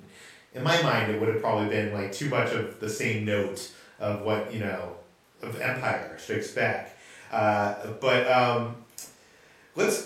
in my mind, it would have probably been like too much of the same note of what, you know, of Empire Strikes Back. Uh, but, um, let's